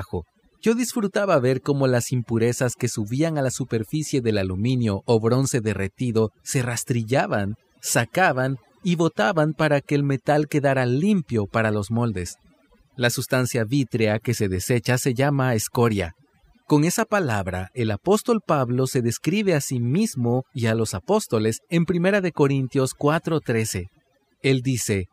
Yo disfrutaba ver cómo las impurezas que subían a la superficie del aluminio o bronce derretido se rastrillaban, sacaban y botaban para que el metal quedara limpio para los moldes. La sustancia vítrea que se desecha se llama escoria. Con esa palabra, el apóstol Pablo se describe a sí mismo y a los apóstoles en 1 Corintios 4:13. Él dice,